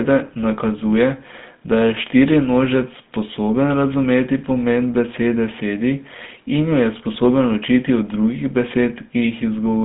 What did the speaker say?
nakazuje, da je štirinožec sposoben razumeti pomen besede sedi in jo je sposoben ločiti od drugih besed, ki jih